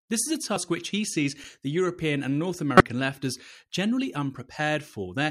This is a task which he sees the European and North American left as generally unprepared for, their